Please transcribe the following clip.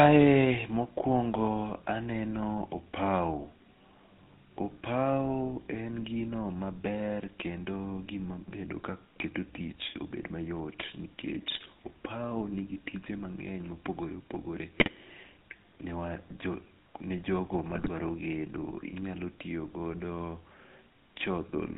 Kae mokuongo aneno opau, opau en gino maber kendo gima bedo ka keto tich bedo mayot nikech opau nigi tije ma ng'eny mopogore opogore ne jogo maduaro gedo inyalo tiyogodo e chotho